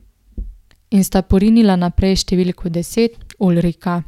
In sta porinila naprej številko deset, Ulrika.